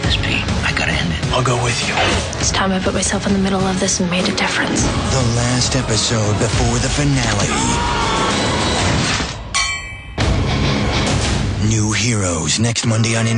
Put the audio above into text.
this, Pete. I gotta end it. I'll go with you. It's time I put myself in the middle of this and made a difference. The last episode before the finale. New Heroes next Monday on